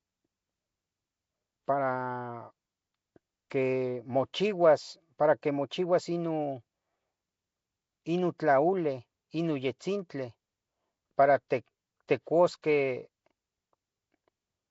para que mochiuas non tlaole inon yetzintli para ticusqueh